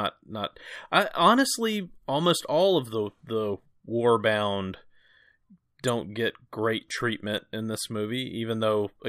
not not. I honestly, almost all of the the warbound don't get great treatment in this movie, even though